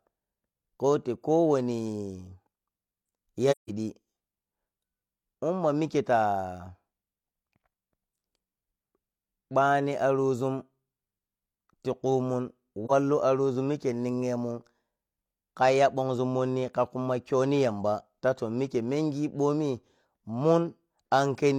kawe ti kowani yapidi ummamike ta bani arozun ti kuman walli arozun mike ninyemun ka ya mbonzun minni ka kuma kho ni yamba ta toh mike mengi bomi mun an